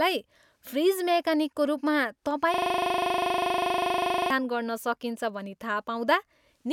fridge मेकानिकको रूपमा तपाईँको समाधान गर्न सकिन्छ भनी थाहा पाउँदा